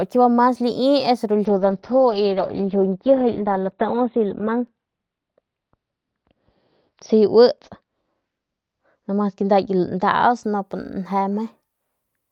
ru mas lai es ru ljiu dantju y ru ljiu nkijily nda latu si mang mas ke nda landauts nup nje me.